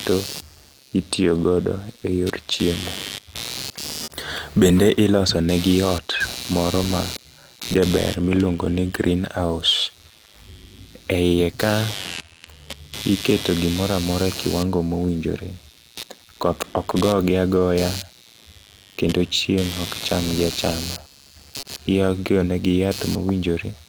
kata itiyo godo e yor chiemo. Bende iloso negi ot moro majaber miluongo ni greenhouse. E iye ka, iketo gimoro amora e kiwango mowinjore. Koth ok gogi agoya, kendo chieng' ok cham gi achama. Igonegi yath mowinjore